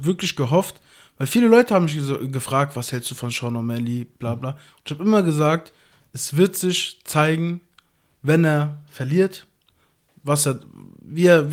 wirklich gehofft, weil viele Leute haben mich gefragt, was hältst du von Sean O'Malley, bla bla. Und ich habe immer gesagt, es wird sich zeigen, wenn er verliert, was er, wie, er,